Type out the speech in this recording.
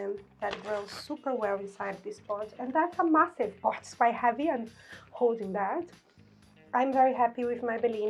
that grows super well inside this pot. And that's a massive pot, it's quite heavy and holding that. I'm very happy with my Bellina.